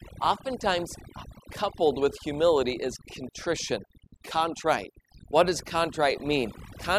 Oftentimes, coupled with humility is contrition, contrite. What does contrite mean?